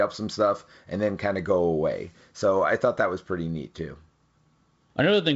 up some stuff, and then kind of go away. So I thought that was pretty neat too. Another thing